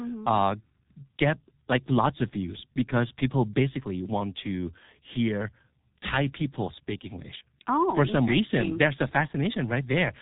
mm-hmm. uh, get like lots of views because people basically want to hear Thai people speak English. Oh, for some reason, there's a fascination right there,